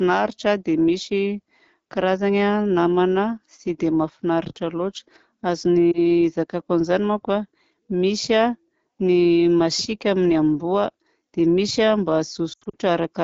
mahafinaritra dia misy karazana namana tsy dia mahafinaritra loatra. Azony ny izakako anzany manko a misy a ny masiaka amin'ny amboa dia misy mba tsotsotra